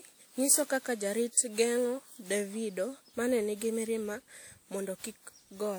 nyiso ka jorit geng'o Davido mane nigi mirima mondo kik gore.